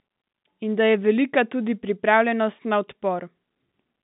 In da je velika tudi pripravljenost na odpor.